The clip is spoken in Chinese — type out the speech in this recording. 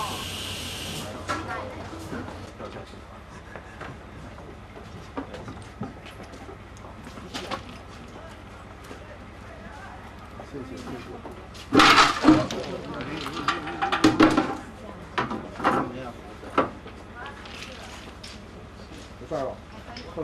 谢谢谢谢。怎么样？不了，